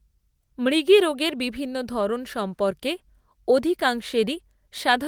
মৃগীরোগের বিভিন্ন ধরন সম্পর্কে, অধিকাংশেরই সাধারণ